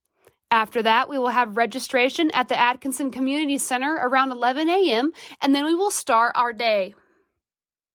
After that, we will have registration at the Atkinson Community Center around 11 a.m., and then we will start our day.